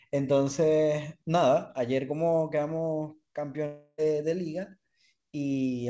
Entonces, nada, ayer como quedamos campeones de, de liga y